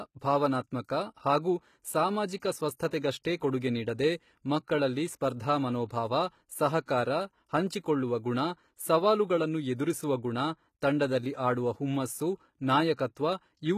ಭಾವನಾತ್ಮಕ ಹಾಗೂ ಸಾಮಾಜಿಕ ಸ್ವಸ್ಥತೆಗಷ್ಟೇ ಕೊಡುಗೆ ನೀಡದೆ ಮಕ್ಕಳಲ್ಲಿ ಸ್ಪರ್ಧಾಮನೋಭಾವ ಸಹಕಾರ ಹಂಚಿಕೊಳ್ಳುವ ಗುಣ ಸವಾಲುಗಳನ್ನು ಎದುರಿಸುವ ಗುಣ ತಂಡದಲ್ಲಿ ಆಡುವ ಹುಮ್ಮಸ್ಸು ನಾಯಕತ್ವ